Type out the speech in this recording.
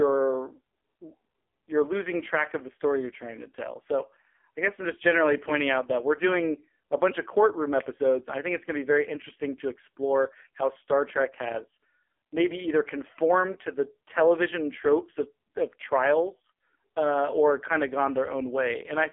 you're you're losing track of the story you're trying to tell. So I guess I'm just generally pointing out that we're doing a bunch of courtroom episodes. I think it's going to be very interesting to explore how Star Trek has maybe either conformed to the television tropes of, of trials uh, or kind of gone their own way. And I